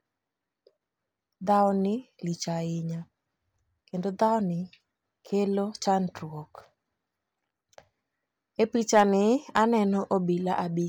dhawo ni lich ahinya kendo dhawo ni kelo chandruok. E picha ni aneno obila abich,